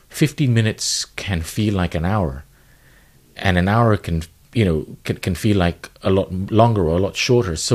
15 minutes can feel like an hour, and an hour can you know can, can feel like a lot longer or a lot shorter so